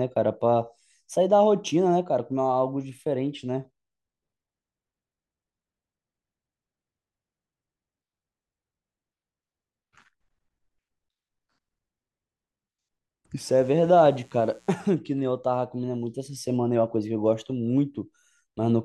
né, cara? Pra sair da rotina, né, cara? Comer algo diferente, né? Isso é verdade, cara. Que nem eu tava comendo muito essa semana, é uma coisa que eu gosto muito, mas não